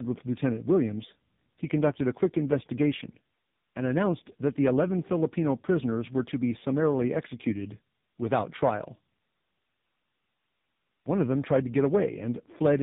with Lieutenant Williams, he conducted a quick investigation and announced that the 11 Filipino prisoners were to be summarily executed without trial. One of them tried to get away and fled